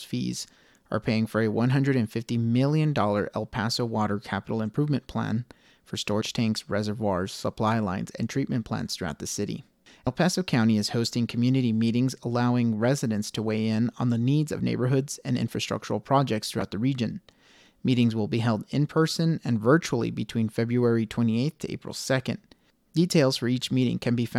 fees are paying for a $150 million El Paso Water Capital Improvement Plan for storage tanks, reservoirs, supply lines, and treatment plants throughout the city. El Paso County is hosting community meetings allowing residents to weigh in on the needs neighborhoods and infrastructural projects throughout the region. Meetings will be held in person and virtually between February 28th to April 2nd. Details for each meeting can be